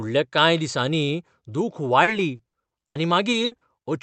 फुडल्या कांय दिसांनी दूख वाडली आनी मागीर